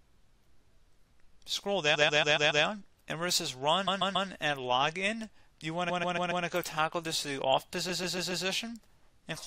Scroll down and where it says run and login, you want to go toggle this to the off position and